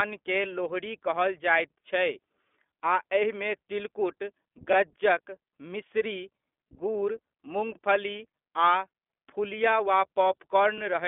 सामानकेँ लोहड़ी कहल जायत छै आ एहिमे तिलकुट, गज्जक, मिश्री, गुड़, मूंगफली आ फुलिया वा पॉपकॉर्न